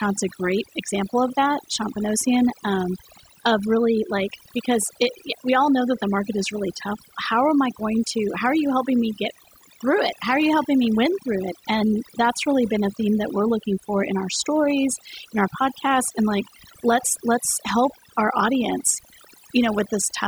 Sean's a great example of that Sean Banosian, um, of really like because it, we all know that the market is really tough how am i going to how are you helping me get through it how are you helping me win through it and that's really been a theme that we're looking for in our stories in our podcasts and like let's let's help our audience you know, with this tough